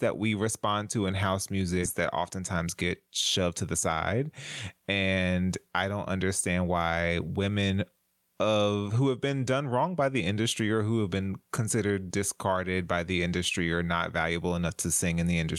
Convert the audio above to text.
that we respond to in house music that oftentimes get shoved to the side and I don't understand why women of who have been done wrong by the industry or who have been considered discarded by the industry or not valuable enough to sing in the industry